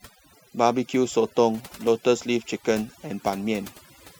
Barbecue Sotong Lotus Leaf Chicken and Ban Mian